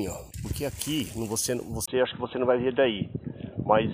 ó. Porque aqui, você, você acha que você não vai ver daí. Mas